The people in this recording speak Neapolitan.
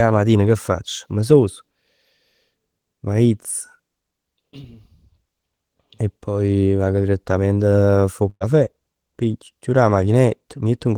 io 'a matin, m' sosso, m'aiz e poi vag direttament a fa 'o cafè. Piglio, chiur 'a machinett. A' mett direttament